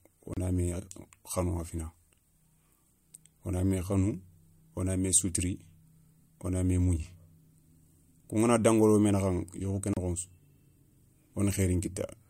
wona mé khanouwa fina. wona mé khanou wona mé soutouri wona mé mougni koungana dangui wodo mé nakhaηa yokhou ké nokhon nsou wona khéri nkita